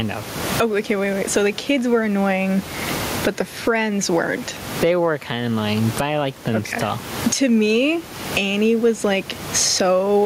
of. Oh, okay, wait, wait. So the kids were annoying, but the friends weren't. They were kind of annoying, but I like them okay. still. To me, Annie was like so